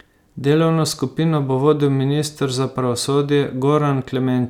Delovno skupino bo vodil minister za pravosodje Goran Klemenčič.